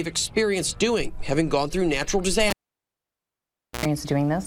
experienced doing, having gone through natural disasters. experience doing this.